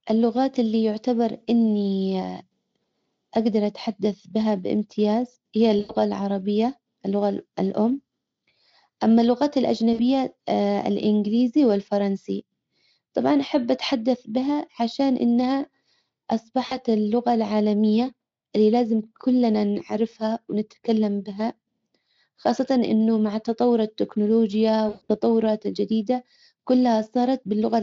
اللغات اللي يعتبر اني اقدر اتحدث بها بامتياز هي اللغة العربية اللغة الام اما اللغات الاجنبية الانجليزي والفرنسي طبعا احب اتحدث بها عشان انها اصبحت اللغة العالمية اللى لازم كلنا نعرفها ونتكلم بها. خاصة انه مع التطور التكنولوجيا والتطورات الجديدة كلها صارت باللغة